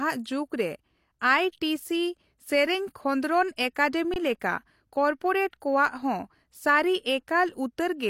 ᱱᱟᱦᱟᱜ ᱡᱩᱜᱽ ᱨᱮ, ᱟᱭᱹᱴᱤᱹᱥᱤ ᱥᱮᱨᱮᱧ ᱠᱷᱚᱫᱽᱨᱚᱱ ᱮᱠᱟᱰᱮᱢᱤ ᱞᱮᱠᱟ ᱠᱚᱨᱯᱳᱨᱮᱴ ᱠᱚᱣᱟᱜ ᱦᱮᱸ ᱥᱟᱹᱨᱤ ᱮᱠᱟᱞ ᱩᱛᱟᱹᱨ ᱜᱮ